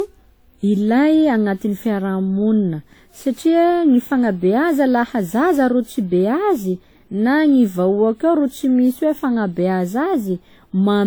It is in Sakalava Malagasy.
ilay agnatiny fiaraha-monina satria gny fagnabeaza laha zaza ro tsy beazy na gny vahoaky ao ro tsy misy hoe fagnabeaza azy,